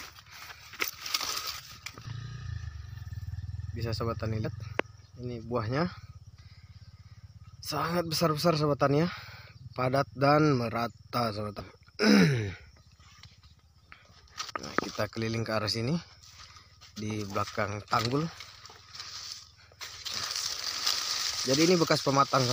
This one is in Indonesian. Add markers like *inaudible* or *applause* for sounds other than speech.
bisa sobat tani lihat ini buahnya sangat besar-besar sobat tani ya padat dan merata sobat *clears throat* nah kita keliling ke arah sini di belakang tanggul jadi ini bekas pematang